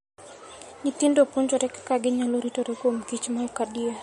Nyithindo puonjore kaka ginyalo ritore kuom kich ma ok adier.